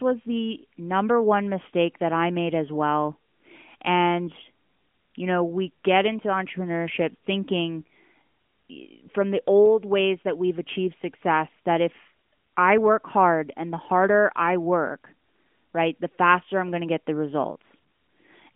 was the number one mistake that I made as well. And, you know, we get into entrepreneurship thinking from the old ways that we've achieved success that if I work hard and the harder I work, right, the faster I'm going to get the results.